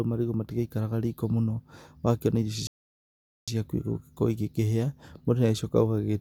marigũ matigĩikaraga riko mũno, ũgakĩona irio icio ciaku igũgĩkorwo ikĩhĩa, mũndũ nĩagĩcokaga ũgagĩtua